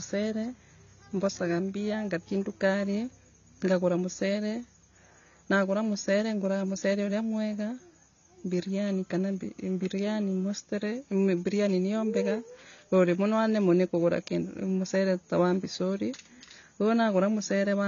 mucere mbocaga mbia nginathie ndukari ngagura mucere. Naguramucere nguraga mucere uria mwega mbiryani kanambiryani mostly mbiryani niyo mbega no rimwe na nemue ni kugura mucere tawa mbicuri koguo nagura mucere